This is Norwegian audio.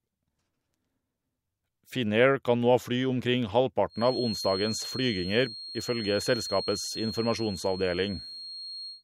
Finnair kan nå fly omkring halvparten av onsdagens flyginger, ifølge selskapets informasjonsavdeling.